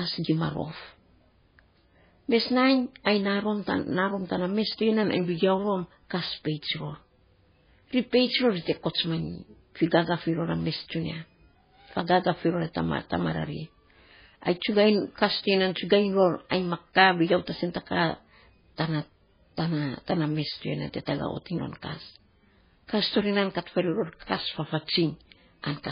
kas gima rof. Mes nainy ainy na rom na rom tana mes to ya nan, ainy vegiau rom, kas peits ror. Ri peits ror ri te kots manyi, figagaf iny ror a mes tsunia figagaf iny rom e tama ra ri. Ai tsugainy, kas to yu nan tsugany ror amy ma vegiau tai sen ta ka ana mes to ya nan te oting non a kas. Kas to ri nan kat farei ror ka vavatsiny an kas